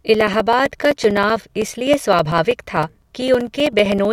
इलाहाबाद का चुनाव इसलिए स्वाभाविक था, कि उनके बेहनोई